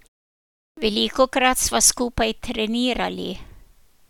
Velikokrat sva skupaj trenirali.